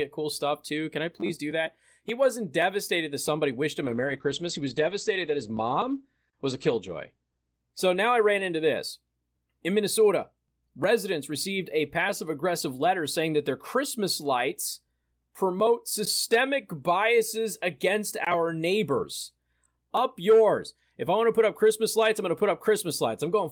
get cool stuff too can i please do that he wasn't devastated that somebody wished him a merry christmas he was devastated that his mom was a killjoy so now i ran into this in minnesota residents received a passive aggressive letter saying that their christmas lights promote systemic biases against our neighbors. Up yours. If I want to put up Christmas lights, I'm going to put up Christmas lights. I'm going